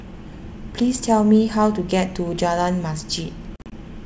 please tell me how to get to Jalan Masjid